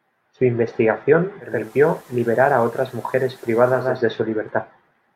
Su investigación permitió liberar a otras mujeres privadas de su libertad.